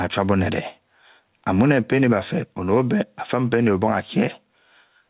chup oned e amuniē penny bafe afum penny o'songe a'kie